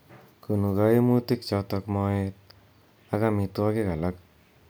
Konu kaimutik chotok moet ak amitwokik alak